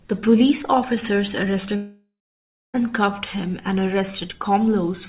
The police officers arresting uncuffed him and arrested Komlos